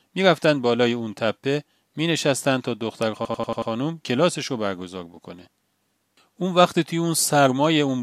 می بالای اون تپه می تا دختر خانم کلاسش رو برگزار بکنه. اون وقت توی اون سرمای اون